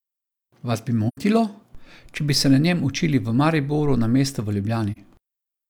Vas bi motilo, če bi se na njem učili v Mariboru namesto v Ljubljani?